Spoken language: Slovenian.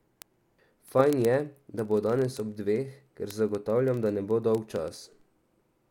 Fajn je, da bo danes ob dveh, ker zagotavljam, da ne bo dolgčas.